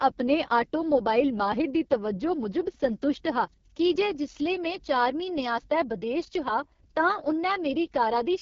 अपने आटोमोबाइल माहिर दी तवज्जो मूजब संतुश्ट हा की जे जिसलै में चार म्हीनें आस्तै बदेस च हा तां उ'न्नै मेरी कारा दी